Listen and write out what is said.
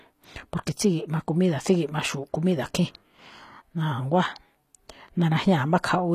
porque tsígi̱ꞌma comida, tsígi̱ꞌma xu̱u̱ꞌ comida khín, na̱nguá. Narajñáa mbá khaꞌwu